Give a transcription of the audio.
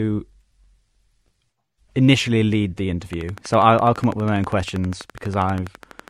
to initially lead the interview. So I'll, I'll come up with my own questions because I've